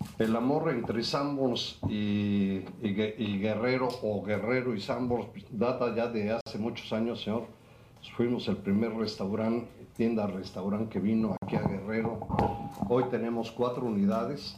El amor entre Sambors y, y, Guerrero, o Guerrero y Sambors, data ya de hace muchos años, señor Fuimos el primer restaurante, tienda-restaurante que vino aquí a Guerrero. Hoy tenemos cuatro unidades